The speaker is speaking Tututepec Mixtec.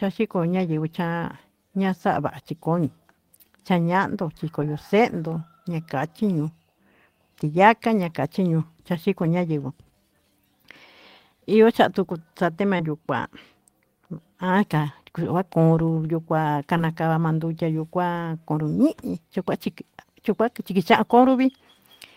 kuachachi koña'a yuu chá ña'a xava'a chikoin chañando chikonoxendó ña'a kachí ñuu tiyaka nakachi ño'o chiko ña'a yenguó iho xatuku xatima yuu kuá, acha kuya'a konro yuu kuá tanda kana mayukiá yuu kuá konro ñii chimachukiá tukua chimika koña konro ñii